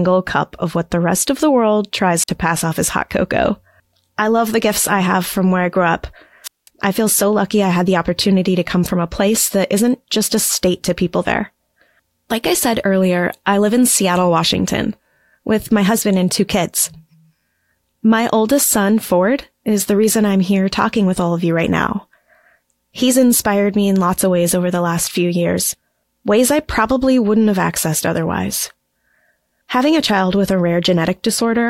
cup of what the rest of the world tries to pass off as hot cocoa. I love the gifts I have from where I grew up. I feel so lucky I had the opportunity to come from a place that isn't just a state to people there. Like I said earlier, I live in Seattle, Washington, with my husband and two kids. My oldest son, Ford, is the reason I'm here talking with all of you right now. He's inspired me in lots of ways over the last few years, ways I probably wouldn't have accessed otherwise. Having a child with a rare genetic disorder